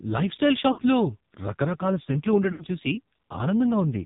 Lifestyle షాపులో రకరకాల సెంట్లు ఉండటం చూసి ఆనందంగా ఉంది.